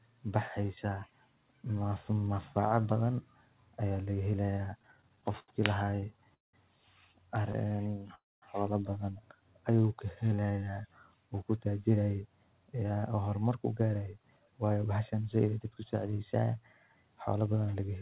baxaysa. Maaf maafaqa badan ayay la helaya. Qof kii lahay arin habla badan ayuu ku helayaa. Ugu tajinaayay. Iyaa horumarku gaaray. Way baxshaan si idinku saacadiisaa. Xawla badan laga